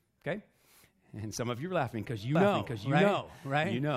okay? And some of you are laughing because you know, right? You know,